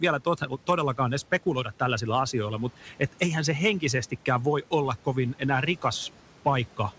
vielä tota- todellakaan edes spekuloida tällaisilla asioilla, mutta et eihän se henkisestikään voi olla kovin enää rikas paikka